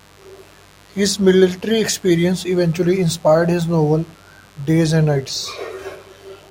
His military experience eventually inspired his novel "Days and Nights".